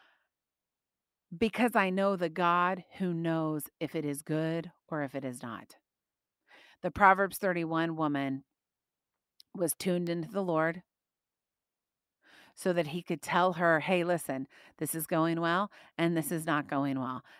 because I know the God who knows if it is good or if it is not. The Proverbs 31 woman was tuned into the Lord so that he could tell her, hey, listen, this is going well and this is not going well.